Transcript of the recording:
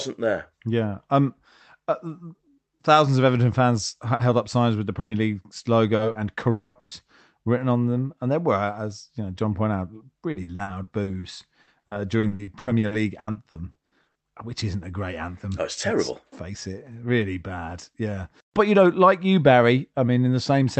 wasn't there. Yeah. Um. Uh, thousands of Everton fans held up signs with the Premier League's logo and "corrupt" written on them, and there were, as you know, John pointed out, really loud boos uh, during the Premier League anthem, which isn't a great anthem. Oh, it's terrible. face it, really bad. Yeah, but you know, like you, Barry. I mean, in the same